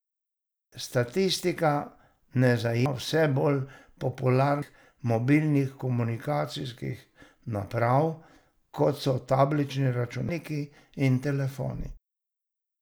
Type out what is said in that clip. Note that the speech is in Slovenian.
Statistika ne zajema vse bolj popularnih mobilnih komunikacijskih naprav, kot so tablični računalniki in telefoni.